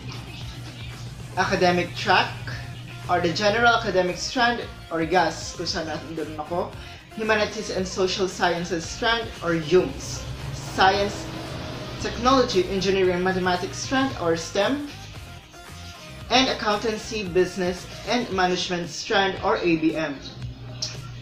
Academic track or the general academic strand or GAS kung saan natin Humanities and Social Sciences strand or HUMSS. Science technology, engineering, mathematics, strength or STEM, and accountancy, business, and management strand or ABM.